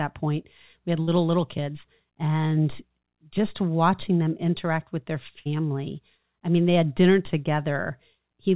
that point. We had little, little kids. And just watching them interact with their family. I mean, they had dinner together. He